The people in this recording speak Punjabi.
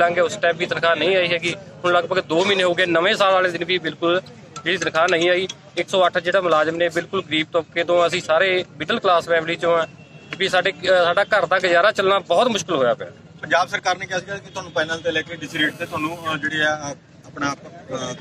ਲੰਘ ਗਿਆ ਉਸ ਟਾਈਮ ਵੀ ਤਨਖਾਹ ਨਹੀਂ ਆਈ ਹੈਗੀ ਹੁਣ ਲਗਭਗ 2 ਮਹੀਨੇ ਹੋ ਗਏ ਨਵੇਂ ਸਾਲ ਵਾਲੇ ਦਿਨ ਵੀ ਬਿਲਕੁਲ ਜਿਹੜੀ ਤਨਖਾਹ ਨਹੀਂ ਆਈ 108 ਜਿਹੜਾ ਮੁਲਾਜ਼ਮ ਨੇ ਬਿਲਕੁਲ ਗਰੀਬ ਤਬਕੇ ਤੋਂ ਅਸੀਂ ਸਾਰੇ ਮਿਡਲ ਕਲਾਸ ਫੈਮਿਲੀ ਚੋਂ ਆ ਵੀ ਸਾਡੇ ਸਾਡਾ ਘਰ ਦਾ ਗੁਜ਼ਾਰਾ ਚੱਲਣਾ ਬਹੁਤ ਮੁਸ਼ਕਲ ਹੋਇਆ ਪਿਆ ਪੰਜਾਬ ਸਰਕਾਰ ਨੇ ਕਿਹਾ ਸੀ ਕਿ ਤੁਹਾਨੂੰ ਪੈਨਲ ਤੇ ਲੈ ਕੇ ਡਿਸ ਰੇਟ ਤੇ ਤੁਹਾਨੂੰ ਜਿਹੜੇ ਆ ਆਪਣਾ